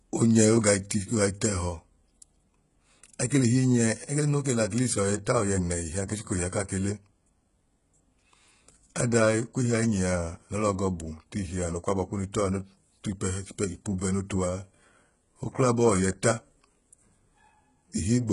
Onyẹ ogai ti ogai t'ẹẹhọ. Ake l'ihi nyi ẹ ẹgẹ duu no lẹ at least ọyẹta ọyẹẹnẹ ihia ke chiko iya kaa ke le. Adaa kw'ihi ai nyia olọgọ t'ihia ano kwabọ kunu itọọ t'ipuubẹ no tu aa oklabọọ ọyẹta ihii gbo